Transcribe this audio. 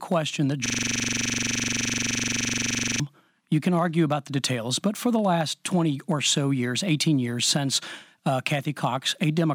question that You can argue about the details, but for the last 20 or so years, 18 years since uh, Kathy Cox, a